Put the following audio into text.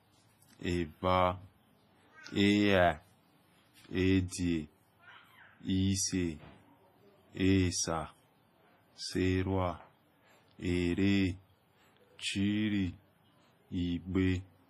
eva, eya, edge, ise, esa, serua, ere, ohiri, igbe,